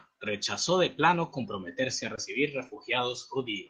rechazó de plano comprometerse a recibir refugiados judíos.